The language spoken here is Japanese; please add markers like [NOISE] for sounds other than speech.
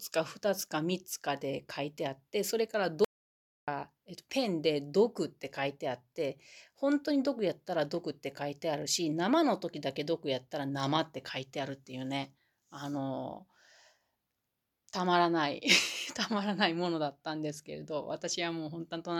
つか2つか3つかで書いてあって、それから毒ら、えっと、ペンで毒って書いてあって、本当に毒やったら毒って書いてあるし、生の時だけ毒やったら生って書いてあるっていうね、あの、たまらない [LAUGHS] たまらないものだったんですけれど、私はもう本当に